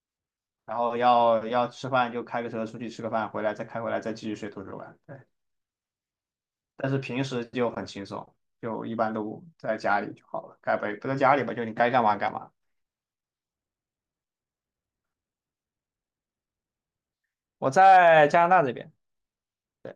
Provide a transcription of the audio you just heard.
然后要要吃饭就开个车出去吃个饭，回来再开回来再继续睡图书馆。对。但是平时就很轻松，就一般都在家里就好了，该不不在家里吧，就你该干嘛干嘛。我在加拿大这边，对，